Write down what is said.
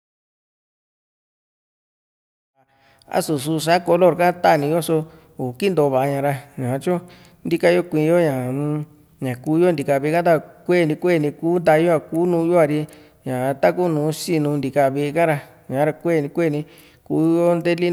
iva kii yo ku´nu yo ra ntika ve´e ka´ra a´su su´sa kolor ka ta´ni yo só ikinto va´a ña ra ñatyu ntika yo kui´n yo ña-m kuu´yo ntika ve´e ka tava kueni kueni kuu nta´yo a kuu nùù yo a ´ri tava taku nu sinu ntika ve´e ka ra ña´ra kueni kueni kuu´yo nteli